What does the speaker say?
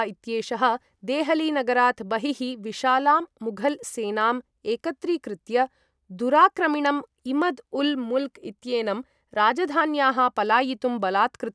इत्येषः देहली नगरात् बहिः विशालां मुघल् सेनाम् एकत्रीकृत्य, दुराक्रमिणम् इमद् उल् मुल्क् इत्येनं राजधान्याः पलायितुं बलात्कृतवान्।